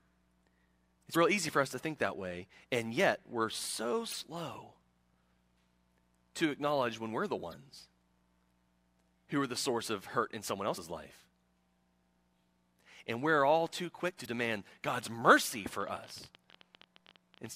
it's real easy for us to think that way, and yet we're so slow to acknowledge when we're the ones who are the source of hurt in someone else's life. And we're all too quick to demand God's mercy for us instead